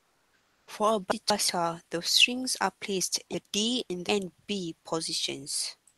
For a basitar, the strings are placed in the D and B positions.